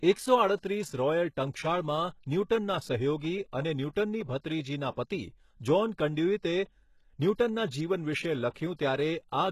એકસો આડત્રિસ રૉયલ ટંકશાળમાં ન્યૂટનના સહયોગી અને ન્યૂટનની ભત્રીજીના પતિ જૉન કનદયુઇતએ ન્યૂટનનના જીવન વિશે લખ્યું ત્યારે આ